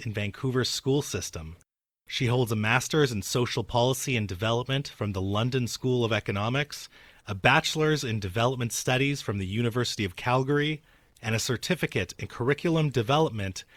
in Vancouver's school system. She holds a master's in social policy and development from the London School of Economics, a bachelor's in development studies from the University of Calgary, and a certificate in curriculum development